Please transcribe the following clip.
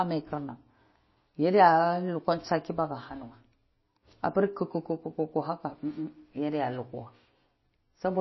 kirna yadaya luka jsa kibaku haniwa d abir kir ku ku hau sabuta